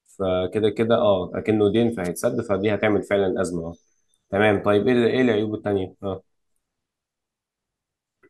فكده كده أه أكنه دين فهيتسد فدي هتعمل فعلا أزمة أه تمام طيب إيه إيه العيوب التانية؟ أه